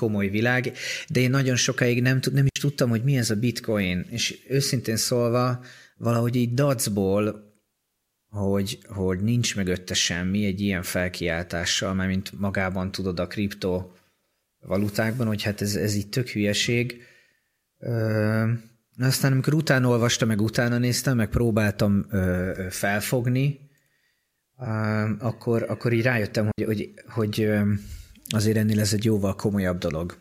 komoly világ, de én nagyon sokáig nem, nem is tudtam, hogy mi ez a bitcoin, és őszintén szólva valahogy így dacból hogy, hogy nincs mögötte semmi egy ilyen felkiáltással, mert mint magában tudod a kriptó valutákban, hogy hát ez, ez így tök hülyeség. Ö- aztán amikor utána olvastam, meg utána néztem, meg próbáltam ö, felfogni, ö, akkor, akkor így rájöttem, hogy, hogy, hogy azért ennél ez egy jóval komolyabb dolog.